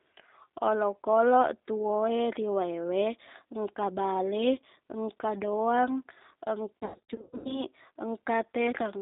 Olokkoloq tuo e ri waewe engka bale engka doang engka cumiq engka tereng